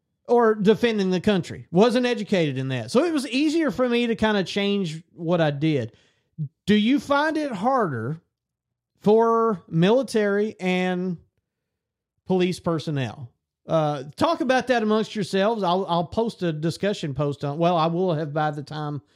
or defending the country. Wasn't educated in that. So it was easier for me to kind of change what I did. Do you find it harder for military and police personnel? Uh, talk about that amongst yourselves. I'll, I'll post a discussion post on. Well, I will have by the time